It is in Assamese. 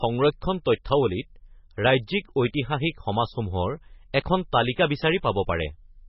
সংৰক্ষণ তথ্যাৱলীত ৰাজ্যিক ঐতিহাসিক সমাজসমূহৰ এখন তালিকা বিচাৰি পাব পাৰে।